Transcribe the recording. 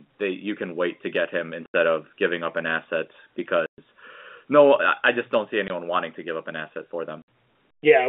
they you can wait to get him instead of giving up an asset because no, I just don't see anyone wanting to give up an asset for them. Yeah,